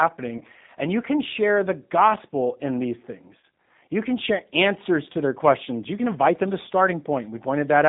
happening, and you can share the gospel in these things. You can share answers to their questions. You can invite them to Starting Point. We pointed that